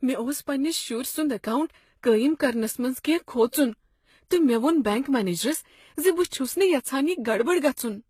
مےٚ اوس پنٛنس شرۍ سنٛد اکاونٛٹ قٲیم کرنس منٛز کٮ۪نٛہہ کھوژن تہٕ مےٚ ووٚن بینک منیجرس ز بہٕ چھس نہٕ یژھان یہ گڑبڑ گژھن۔